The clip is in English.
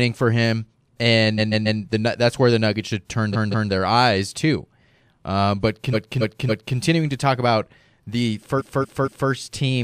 winning for him, and the, that's where the Nuggets should turn their eyes to. Uh, but continuing to talk about the first team